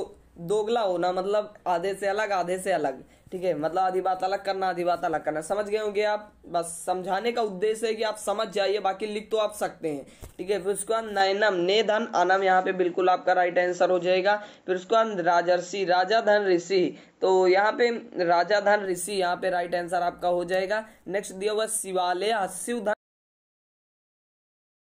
दोगला होना मतलब आधे से अलग आधे से अलग ठीक है मतलब आधी बात अलग करना आधी बात अलग करना समझ गए होंगे आप बस समझाने का उद्देश्य है कि आप समझ जाइए बाकी लिख तो आप सकते हैं ठीक है फिर उसके बाद नयनम ने धन अनम यहाँ पे बिल्कुल आपका राइट आंसर हो जाएगा फिर उसके बाद राजर्षि राजा धन ऋषि तो यहाँ पे राजा धन ऋषि यहाँ पे राइट आंसर आपका हो जाएगा नेक्स्ट दिया हुआ शिवालय शिव धन आपका